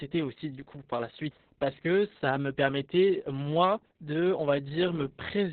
aussi, du coup, par la suite. Parce que ça me permettait, moi, de, on va dire, me préserver